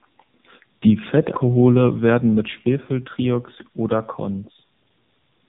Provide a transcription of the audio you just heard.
Die Fettalkohole werden mit Schwefeltrioxid oder konz.